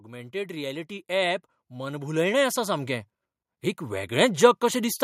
Augmented reality app मनभुलयणें आसा सामकें. एक वेगळेंच जग कशें दिसता